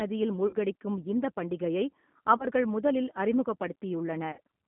நதியில் மூழ்கடிக்கும் இந்த பண்டிகையை அவர்கள் முதலில் அறிமுகப்படுத்தியுள்ளனர்.